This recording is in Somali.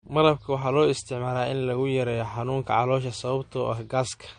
Malabka waxaa loo isticmaalaa in lagu yareeyo xanuunka caloosha sababtoo ah gaaska.